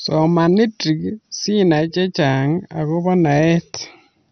Soman nidcrs sinai chechang akopa naet